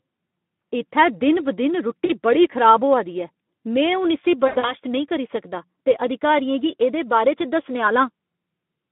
इ'त्थै दिन ब दिन रुट्टी बड़ी खराब होआ दी ऐ। में हून इस्सी बर्दाश्त नेईं करी सकदा ते अधिकारियें गी एह्दे बारे च दस्सने आह्‌ला आं।